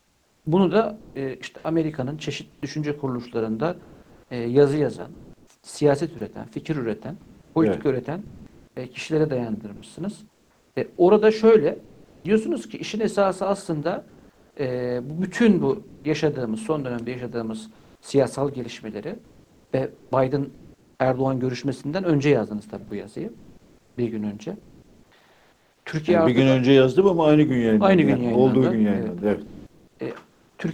Bunu da e, işte Amerika'nın çeşitli düşünce kuruluşlarında e, yazı yazan, siyaset üreten, fikir üreten, politik evet. üreten e, kişilere dayandırmışsınız. E, orada şöyle diyorsunuz ki işin esası aslında e, bu bütün bu yaşadığımız son dönemde yaşadığımız siyasal gelişmeleri ve Biden Erdoğan görüşmesinden önce yazdınız tabii bu yazıyı. Bir gün önce. Türkiye yani bir gün önce yazdım ama aynı gün yayınlandı. Aynı gün yani. yayınlandı. Olduğu gün yayınlandı. Evet. evet. Türkiye